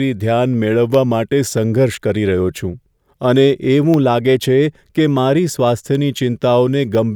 ધ્યાન મેળવવા માટે સંઘર્ષ કરી રહ્યો છું, અને એવું લાગે છે કે મારી સ્વાસ્થ્યની ચિંતાઓને